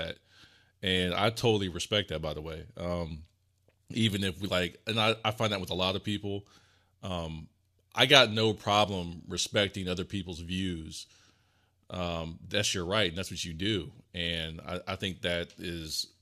that, and I totally respect that. By the way, um, even if we like, and I I find that with a lot of people, um, I got no problem respecting other people's views. Um, that's your right, and that's what you do. And I, I think that is